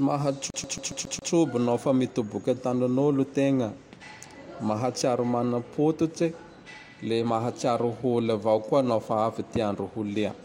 mahatrobo nao mitoboky antanin'olo ategna. Mahatsiaro mana-pototse, le mahatsiaro holy avao koa nao fa avy ty andro holia.